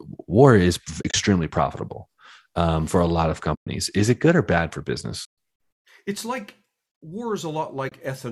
war is extremely profitable um, for a lot of companies. Is it good or bad for business? It's like war is a lot like